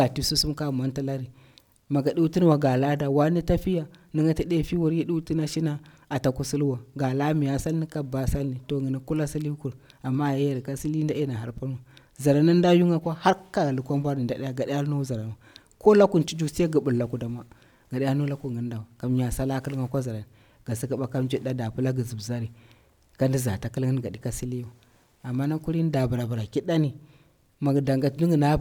ga ti susum kag mwantalari mi gaɗi wutini wa ga lada wane ta fiya ninga tade fiwari yadi wutini shina ata kusulwa gala miya salni ka buba salni to yini kula silikur amma a yar yarka sili ndadena hara panwa. Zara nan nɗa yunga kwa harkagi lukwa mbwa da gada nu zaranwa ko lakun cicu sai gi bil laku damwo gada nu laku yindawa manya sal a kilnga kwa zaran gasi ƙiba ka mjirɗa, da si pila gi bzirzari kandi zata ƙil nga, gaɗi ka siliwa. Amma na kulini da bara bara kiddani miga